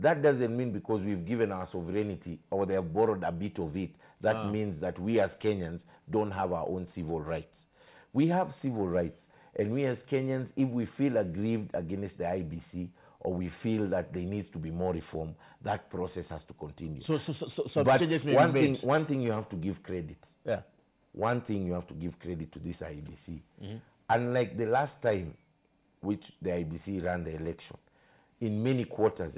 that doesn't mean because we've given our sovereignty or they have borrowed a bit of it, that ah. means that we as Kenyans don't have our own civil rights. We have civil rights. And we as Kenyans, if we feel aggrieved against the IBC or we feel that there needs to be more reform, that process has to continue. So, so, so, so but one thing, one thing you have to give credit. Yeah. One thing you have to give credit to this IBC. Mm -hmm. Unlike the last time which the IBC ran the election, in many quarters